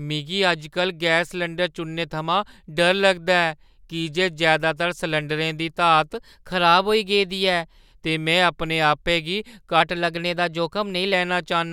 मिगी अज्ज-कल gas cylinder चुनने थमां डर लगदा ऐ की जे जैदातर सलैंडरें दी धात खराब होई गेदी ऐ ते में अपने आपै गी कट लाने दा जोखम नेईं लेना चाह्न्नां।